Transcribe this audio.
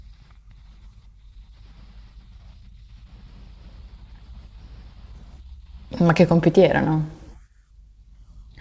Ma che compiti erano?